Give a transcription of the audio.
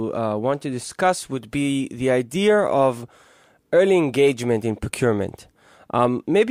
uh, want to discuss would be the idea of early engagement in procurement. Um, maybe